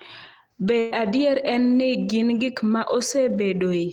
Be adier en ni gin gik ma osebedoe?